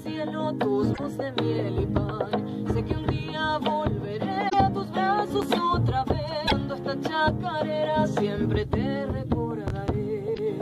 cielo, tus manos de miel y pan. Sé que un día volveré a tus brazos otra vez, cantando esta chacarera siempre te recordaré